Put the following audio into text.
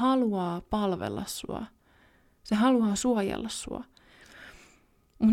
haluaa palvella sua. Se haluaa suojella sua. Mutta